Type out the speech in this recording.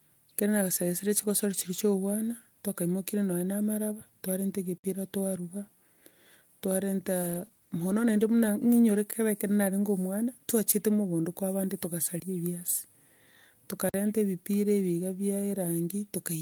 Ekero nagachesire chigosoria chiria chia obwana twakaimokirie nonya na amaraba twarenta egepira twaruga, twarentaa, mono naende buna ng'inyore kebe ekenene narenge omwana, twachiete mogondo kwa abande togasaria ebiasi. Tokarenta ebipira iga bwa erangi tokaiyeka,